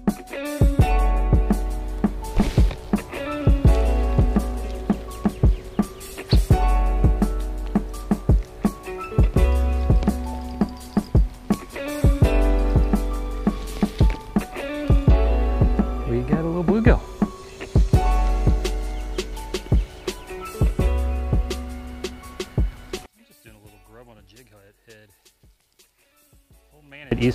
grub on a jig head. Old man at East